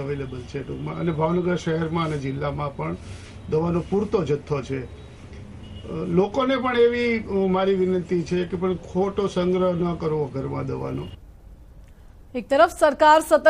available છે ટૂંકમાં અને ભાવનગર શહેરમાં અને જિલ્લામાં પણ દવાનો પૂરતો જથ્થો છે લોકોને પણ એવી મારી વિનંતી છે કે પણ ખોટો સંગ્રહ ન કરવો ઘરમાં દવાનો એક તરફ સરકાર સતર્ક